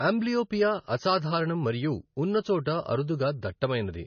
Amblyopia అసాధారణం మరియు ఉన్న చోట అరుదుగా దట్టమైనది.